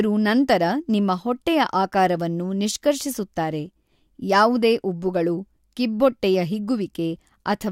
ನಂತರ ನಿಮ್ಮ ಹೊಟ್ಟೆಯ ಆಕಾರವನ್ನು ನಿಷ್ಕರ್ಷಿಸುತ್ತಾರೆ, ಯಾವುದೇ ಉಬ್ಬುಗಳು, ಕಿಬ್ಬೊಟ್ಟೆಯ ಹಿಗ್ಗುವಿಕೆ ಅಥವಾ